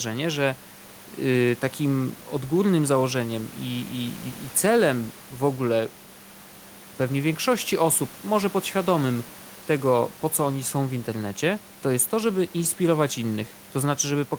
wrażenie, że yy, takim odgórnym założeniem i, i, i celem w ogóle pewnie większości osób, może podświadomym tego, po co oni są w internecie, to jest to, żeby inspirować innych. To znaczy, żeby